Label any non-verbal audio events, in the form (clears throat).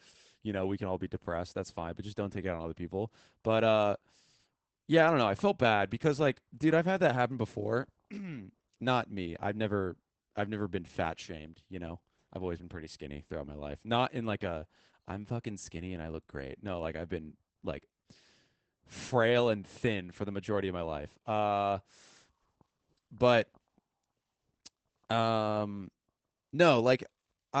you know, we can all be depressed. That's fine, but just don't take it on other people. But uh, yeah, I don't know. I felt bad because like, dude, I've had that happen before. (clears throat) Not me. I've never, I've never been fat shamed. You know, I've always been pretty skinny throughout my life. Not in like a, I'm fucking skinny and I look great. No, like I've been like frail and thin for the majority of my life. Uh, but um, no, like